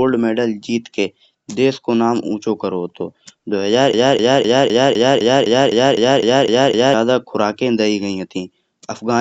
Gold medal जीत के देश को ऊँचो करौ हथो। दो हजार ज्यादा खुराखे दयी गयी हती।